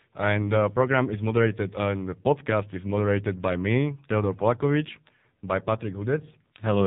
and the uh, program is moderated uh, and the podcast is moderated by me, Theodor Polakovic, by Patrick Hudec. Hello